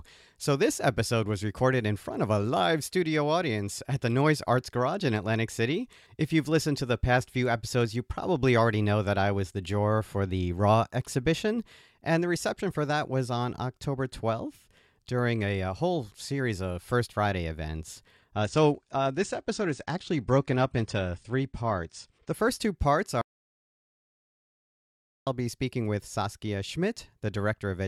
So, this episode was recorded in front of a live studio audience at the Noyes Arts Garage in Atlantic City. If you've listened to the past few episodes, you probably already know that I was the juror for the Raw exhibition, and the reception for that was on October 12th during a, a whole series of First Friday events. Uh, so, uh, this episode is actually broken up into three parts. The first two parts are I'll be speaking with Saskia Schmidt, the Director of